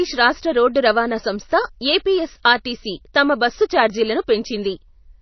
రాష్ట్ర రోడ్డు రవాణా సంస్థ ఎపిఎస్ఆర్టీసీ తమ బస్సు చార్జీలను పెంచింది.